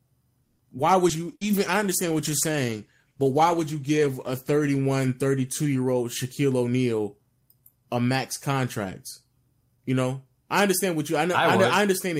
why would you even, I understand what you're saying, but why would you give a 31, 32 year old Shaquille O'Neal a max contract? You know, I understand what you, I, I, I, I understand